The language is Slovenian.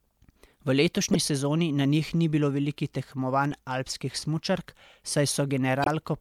V letošnji sezoni na njih ni bilo velikih tekmovanj alpskih smučark, saj so generalko